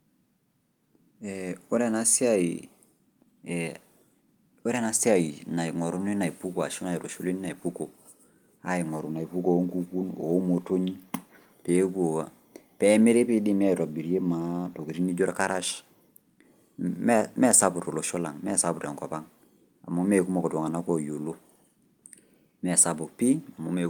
Eeh orena siai ee, ore ena siai naing'oruni naipuko ashu naitushuli naipuko, aaing'oru naipuko onkukun, oomotonyi peepuo, peemiri peeidimi aitobirie naa ntokitin nijo ilkarash meesapuk tolosho lang', meesapuk tenkopang' amu meekumok iltung'ana ooyiolo. Meesapuk pii amu meekumok